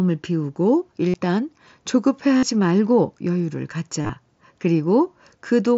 비우고 일단 조급해하지 말고 여유를 갖자. 그리고 그동안